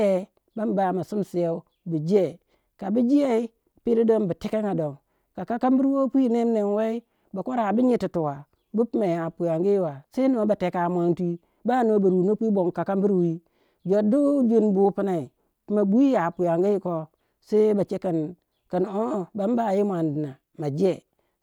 de bam ba ma simseu bu je, ko bu jei pero don bu tekenga don ka kakam bir woh pwi nem nem wei bakwara bu nyititiwa bu puma ya puyangi wa sai noh ba teka muon twi ba noh ba runo pwi bong kaka bir wi jor du jun bu punei pina bwi ya puyangi ko sei ba che kin ban ba yi muone dina ma je.